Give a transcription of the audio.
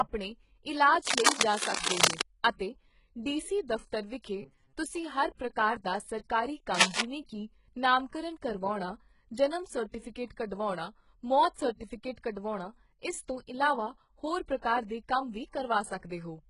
ਆਪਣੇ ਇਲਾਜ ਲਈ ਜਾ ਸਕਦੇ ਹੋ ਅਤੇ ਡੀ ਸੀ ਦਫ਼ਤਰ ਵਿਖੇ ਤੁਸੀਂ ਹਰ ਪ੍ਰਕਾਰ ਦਾ ਸਰਕਾਰੀ ਕੰਮ ਜਿਵੇਂ ਕੀ ਨਾਮਕਰਨ ਕਰਵਾਉਣਾ, ਜਨਮ ਸਰਟੀਫ਼ਿਕੇਟ ਕਢਵਾਉਣਾ, ਮੌਤ ਸਰਟੀਫ਼ਿਕੇਟ ਕਢਵਾਉਣਾ, ਇਸ ਤੋਂ ਇਲਾਵਾ ਹੋਰ ਪ੍ਰਕਾਰ ਦੇ ਕੰਮ ਵੀ ਕਰਵਾ ਸਕਦੇ ਹੋ।